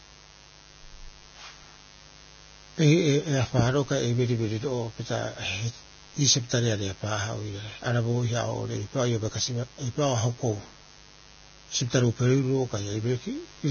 ei- ei eapaaro oo kai ei beriberi ro'oo pita iisio pita reareapaa'aha oirare arabooiha oo'ore eipa oo ia bai kasibaa, eipa'oo a hokou. Bisio pita ruupe hiruro kai